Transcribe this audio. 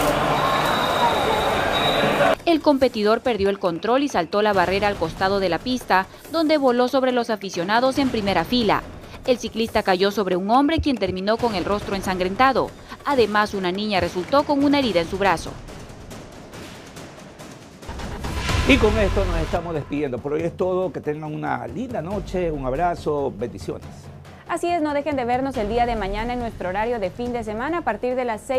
el competidor perdió el control y saltó la barrera al costado de la pista, donde voló sobre los aficionados en primera fila. El ciclista cayó sobre un hombre quien terminó con el rostro ensangrentado. Además, una niña resultó con una herida en su brazo. Y con esto nos estamos despidiendo. Por hoy es todo. Que tengan una linda noche, un abrazo, bendiciones. Así es, no dejen de vernos el día de mañana en nuestro horario de fin de semana a partir de las seis